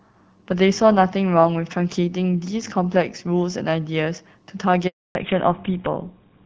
but they saw nothing wrong with truncating these complex rules and ideas to target section of people